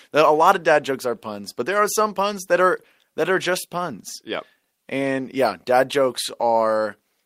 a lot of dad jokes are puns, but there are some puns that are that are just puns. Yeah. And yeah, dad jokes are